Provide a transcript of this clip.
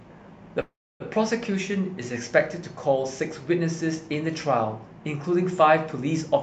the prosecution is expected to call six witnesses in the trial including five police